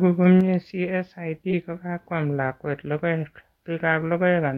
komnyie CSID kokamwam lakwet logoek, bekab logoek